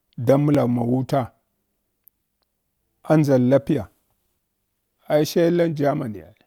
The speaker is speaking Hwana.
damla mawuta? Andʒal lapiya ai sai lan germaniya